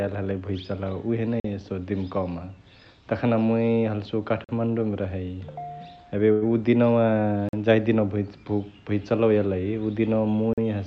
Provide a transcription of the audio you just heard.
याइली हलई भुंईचालवा उहे नै एसौ दिम्कवामा । तखना मुइ हल्सु काठमाडौं मा रहई एबे उ दिनवा जाही दिनवा भुइचलवा एलई उहे दिनवा मुइ हसे